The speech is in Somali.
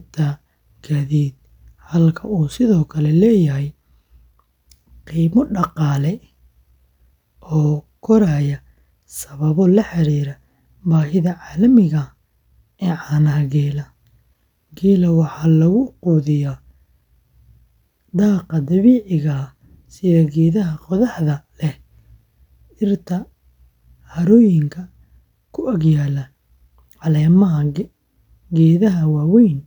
xitaa gaadiid, halka uu sidoo kale leeyahay qiimo dhaqaale oo koraya sababo la xiriira baahida caalamiga ah ee caanaha geela; geela waxaa lagu quudiyaa daaqa dabiiciga ah sida geedaha qodaxda leh, dhirta harooyinka ku ag yaalla, caleemaha geedaha waaweyn.